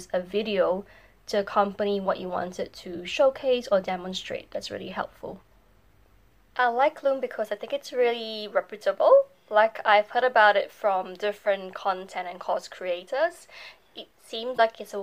a video to accompany what you wanted to showcase or demonstrate. That's really helpful. I like Loom because I think it's really reputable. Like I've heard about it from different content and course creators. It seems like it's a